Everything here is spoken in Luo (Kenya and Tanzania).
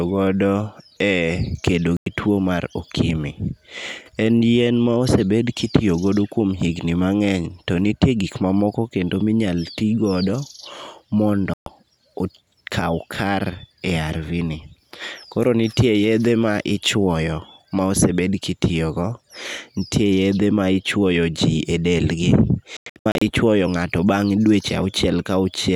godo e kedo gi tuwo mar okimi. En yien ma osebed ka itiyo godo kuom higni mang'eny, to nitie gik mamoko kendo minyalo ti godo mondo okaw kar arvni. Koro nitie yedhe ma ichuoyo ma osebed ka itiyogo. Nitie yedhe ma ichwoyo ji e delgi ,ma ichwoyo ng'ato bang' dweche auchiel ka auchiel,